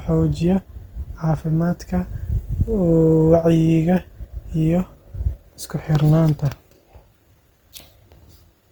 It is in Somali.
xoojiya caafimaadka, wacyiga iyo isku-xirnaanta.